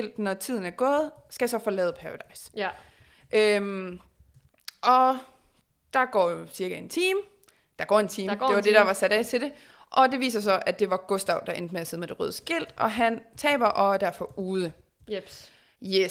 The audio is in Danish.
når tiden er gået, skal så forlade Paradise. Ja. Øhm, og der går jo cirka en time. Der går en time. går det var det, time. der var sat af til det. Og det viser så, at det var Gustav, der endte med at sidde med det røde skilt, og han taber og er derfor ude. Jeps.